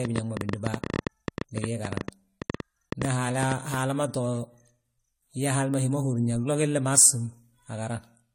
yaa biñaŋ ma bindúba bigii garaŋ. Ndi Haala ma to, yaa hali ma hi ma húri yaa glo gilli maa ssúm agaraŋ